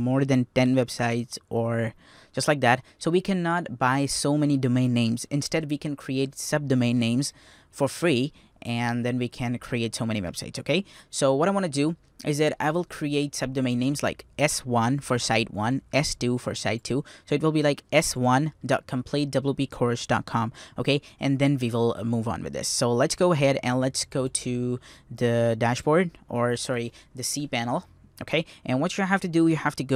more than 10 websites or just like that. So we cannot buy so many domain names. Instead, we can create subdomain names for free and then we can create so many websites okay so what I want to do is that I will create subdomain names like s1 for site 1 s2 for site 2 so it will be like s1.completewpcourse.com okay and then we will move on with this so let's go ahead and let's go to the dashboard or sorry the C panel okay and what you have to do you have to go